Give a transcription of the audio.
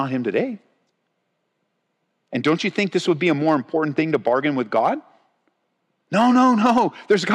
not him today. And don't you think this would be a more important thing to bargain with God? No, no, no. There's got